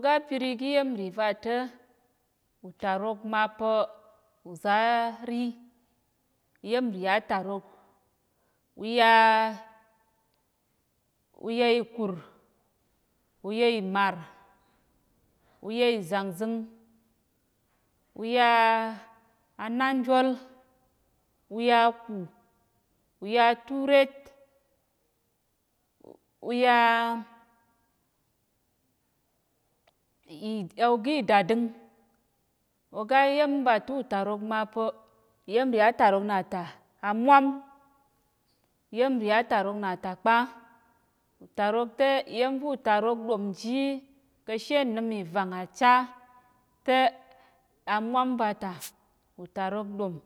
pir igi yemri vata̱ utarok mapa̱ uza ri yemri atarok uya uye kur uye imar uye zangzing uya ananjól uya kù uya turet uya ogi dading ogayem vata̱ utarok mapa̱ iyemri atarok nata amyam iyemri atarok nata kpa utarok te iyem va̱ utarok ɗomji kashe nim ivang acha te amwam vata utarok ɗom